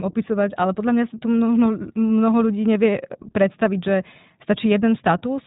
opisovať, ale podľa mňa si to mnoho, mnoho ľudí nevie predstaviť, že stačí jeden status,